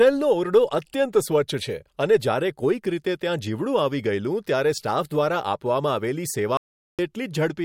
હોટલનો ઓરડો અત્યંત સ્વચ્છ છે, અને જ્યારે કોઈક રીતે ત્યાં જીવડું આવી ગયેલું ત્યારે સ્ટાફ દ્વારા આપવામાં આવેલી સેવા તેટલી જ ઝડપી